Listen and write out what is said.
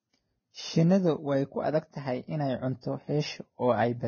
shinnidu way ku adag tahay inay cunto hesho oo ay